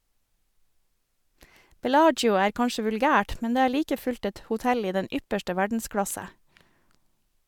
Bellagio er kanskje vulgært, men det er like fullt et hotell i den ypperste verdensklasse.